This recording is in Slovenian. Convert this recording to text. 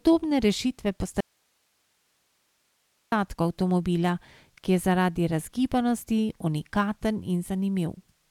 Podobne rešitve postavitve zadku avtomobila, ki je zaradi razgibanosti unikaten in zanimiv.